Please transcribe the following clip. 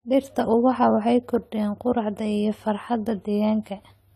Dhirta ubaxa waxay kordhiyaan quruxda iyo farxadda deegaanka.